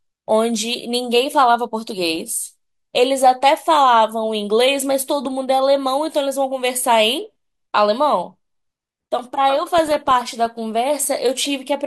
onde ninguém falava português. Eles até falavam inglês, mas todo mundo é alemão, então eles vão conversar em alemão. Então, para eu fazer parte da conversa, eu tive que